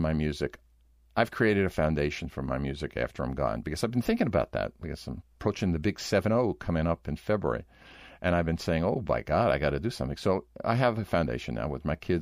my music, I've created a foundation for my music after I'm gone because I've been thinking about that because I'm approaching the big 7 0 coming up in February. And I've been saying, oh my God, I got to do something. So I have a foundation now with my kids,